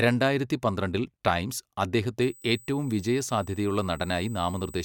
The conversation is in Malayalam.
രണ്ടായിരത്തി പന്ത്രണ്ടിൽ 'ടൈംസ്' അദ്ദേഹത്തെ ഏറ്റവും വിജയസാധ്യതയുള്ള നടനായി നാമനിർദ്ദേശം